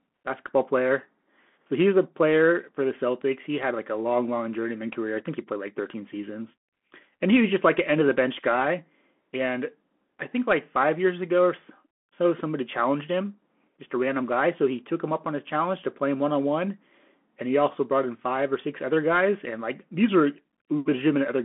Basketball player. So he's a player for the Celtics. He had like a long, long journeyman career. I think he played like 13 seasons. And he was just like an end of the bench guy. And I think like five years ago or s- so, somebody challenged him, just a random guy. So he took him up on his challenge to play him one on one. And he also brought in five or six other guys. And like these were legitimate other